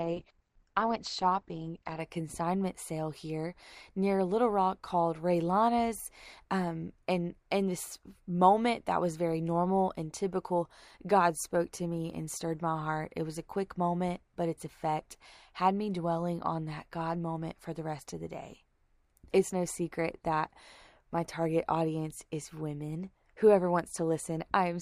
I went shopping at a consignment sale here near Little Rock called Ray Um, and in this moment that was very normal and typical, God spoke to me and stirred my heart. It was a quick moment, but its effect had me dwelling on that God moment for the rest of the day. It's no secret that my target audience is women. Whoever wants to listen, I am